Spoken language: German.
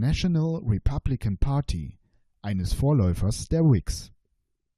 National Republican Party, eines Vorläufers der Whigs.